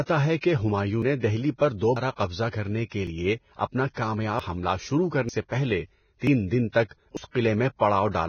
جاتا ہے کہ ہمایوں نے دہلی پر دوبارہ قبضہ کرنے کے لیے اپنا کامیاب حملہ شروع کرنے سے پہلے تین دن تک اس قلعے میں پڑاو ڈالا